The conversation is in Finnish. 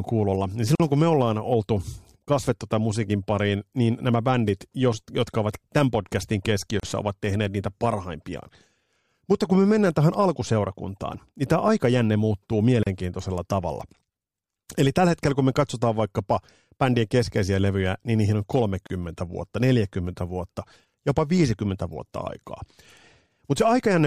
kuulolla. Ja niin silloin kun me ollaan oltu kasvettu tämän tota musiikin pariin, niin nämä bändit, jotka ovat tämän podcastin keskiössä, ovat tehneet niitä parhaimpiaan. Mutta kun me mennään tähän alkuseurakuntaan, niin tämä aikajänne muuttuu mielenkiintoisella tavalla. Eli tällä hetkellä, kun me katsotaan vaikkapa bändien keskeisiä levyjä, niin niihin on 30 vuotta, 40 vuotta, jopa 50 vuotta aikaa. Mutta se aikajänne